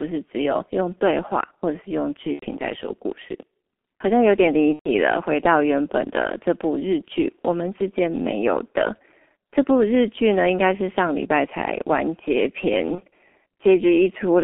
是只有用对话或者是用剧情在说故事。好像有点离题了，回到原本的这部日剧《我们之间没有的》这部日剧呢，应该是上礼拜才完结篇，结局一出